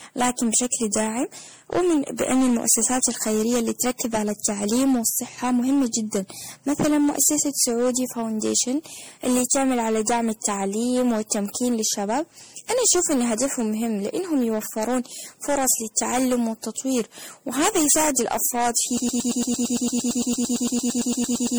لكن بشكل داعم. ومن بان المؤسسات الخيرية اللي تركز على التعليم والصحة مهمة جدا مثلا مؤسسة سعودي فاونديشن اللي تعمل على دعم التعليم والتمكين للشباب انا اشوف أن هدفها مهم لانهم يوفرون فرص للتعلم والتطوير وهذا يساعد الافراد في ولعائلاتهم.